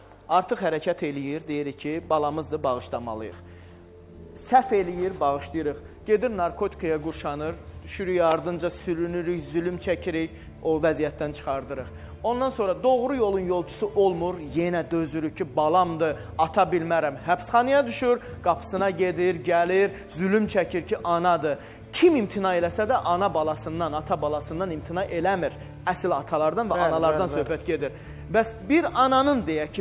Artıq hərəkət eləyir, deyirik ki, balamızdır, bağışlamalıyıq. Səhv eləyir, bağışlayırıq. Gedir narkotikaya qurşanır, düşürük ardınca sürünürük, zülüm çəkirik, o vəziyyətdən çıxardırıq. Ondan sonra doğru yolun yolçusu olmur, yenə dözürük ki, balamdır, ata bilmərəm. Həbsxanaya düşür, qapısına gedir, gəlir, zülüm çəkir ki, anadır. Kim imtina eləsə də ana balasından, ata balasından imtina eləmir. Əsl atalardan və bəl, analardan bəl, bəl. söhbət gedir. Bəs bir ananın deyək ki,